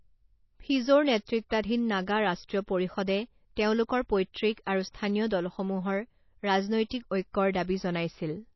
ফিজোৰ নেতৃত্বাধীন নাগা ৰাষ্ট্ৰীয় পৰিষদে তেওঁলোকৰ পৈতৃক আৰু স্থানীয় দলসমূহৰ ৰাজনৈতিক ঐক্যৰ দাবী জনাইছিল।